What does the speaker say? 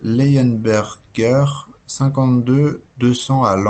Leyenberger, cinquante-deux, deux cents à